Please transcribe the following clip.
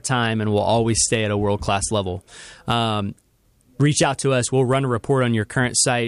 time and will always stay at a world class level. Um, reach out to us. We'll run a report on your current site,